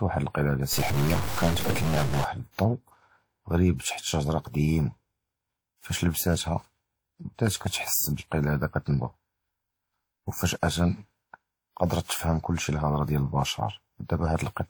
וַחַד הַקְּלַדָה סִיחְרִיָּה, קַאנְת קִתְלַמַע בְּחוּד הַדַּוּ גְּרִיב תַחְת שְׁגַ'רָה קְדִימָה, פַאש לְבְסְתְּהָ בְּדָא קִתְחַס בַּלְקְּלַדָה קִתְנַבַּד, וּפַגְ'אַה קִדְרַת תִפְהַם כֻּּלְּש הַהֲדְרָה דִיַּל הַבַּשַר, דַאבָּא הַדֶּא הַקֻּטָּה